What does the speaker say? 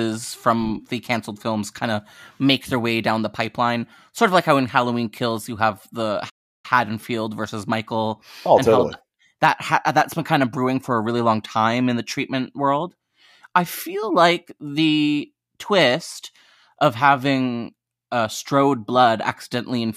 pieces from the canceled films kind of make their way down the pipeline. Sort of like how in Halloween Kills you have the Haddonfield versus Michael. Oh, totally. That ha- that's been kind of brewing for a really long time in the treatment world. I feel like the twist of having uh, Strode blood accidentally